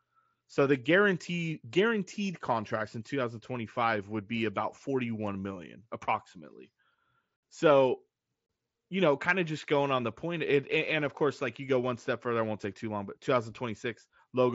So the guarantee guaranteed contracts in 2025 would be about 41 million approximately. So, you know, kind of just going on the point. It, and of course, like you go one step further, I won't take too long, but 2026, Logan